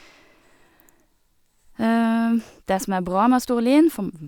Det som er bra med Storlien, fom vm...